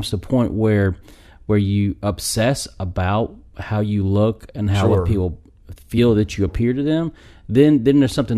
to point where where you obsess about how you look and how sure. people feel that you appear to them, then then there's something